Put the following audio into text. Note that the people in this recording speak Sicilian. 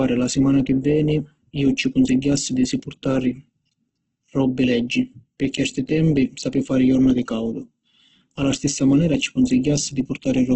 la simana chi veni, iu ci cunsigghiassi di si purtari robbi leggi pirchì a ‘sti tempi sapi fari jorna di caudu. A la stissa manera ci cunsigghiassi di purtari